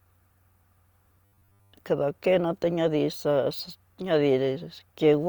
kadakena te ná dixa'a ñadi'í ke ngua.